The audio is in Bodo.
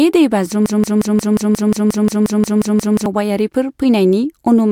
दैबाज्रुमआव दावबायारिफोर फैनायनि